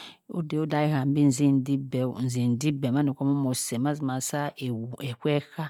odey odai ham ndipbeh oh nzidip beh mahn ano see mazima ewoh en keh kah